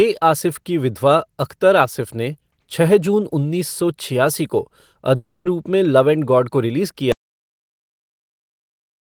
के आसिफ़ की विधवा अख्तर आसिफ़ ने छः जून उन्नीस सौ छियासी को रूप में लव एंड गॉड को रिलीज़ किया दशक